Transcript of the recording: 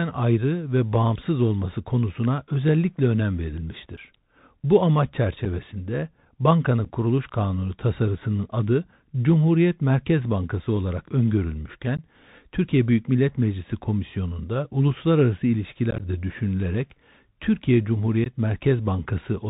ayrı ve bağımsız olması konusuna özellikle önem verilmiştir. Bu amaç çerçevesinde bankanın kuruluş kanunu tasarısının adı Cumhuriyet Merkez Bankası olarak öngörülmüşken, Türkiye Büyük Millet Meclisi Komisyonu'nda uluslararası ilişkiler de düşünülerek Türkiye Cumhuriyet Merkez Bankası